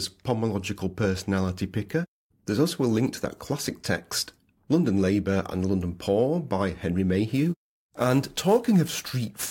Pomological Personality Picker. There's also a link to that classic text, London Labour and London Poor by Henry Mayhew. And talking of street